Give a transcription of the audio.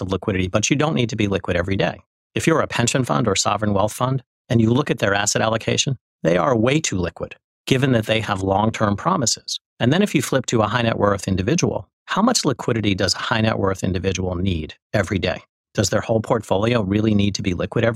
of liquidity, but you don't need to be liquid every day. If you're a pension fund or sovereign wealth fund and you look at their asset allocation, they are way too liquid, given that they have long term promises. And then if you flip to a high net worth individual, how much liquidity does a high net worth individual need every day? Does their whole portfolio really need to be liquid every